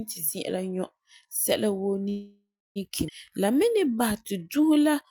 ti zi'an la nyɔ sɛla woo ni ki la me ni bahɛ ti diisi la